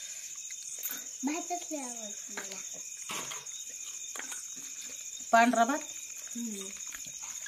पांढरा भात